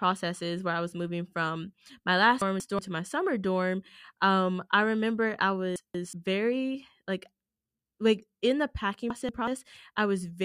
processes where i was moving from my last dorm to my summer dorm um i remember i was very like like in the packing process i was